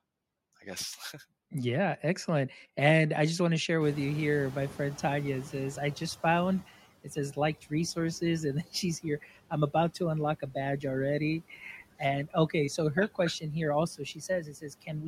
I guess. yeah, excellent. And I just want to share with you here, my friend Tanya says, I just found it says liked resources, and then she's here. I'm about to unlock a badge already. And okay, so her question here also, she says, it says, can we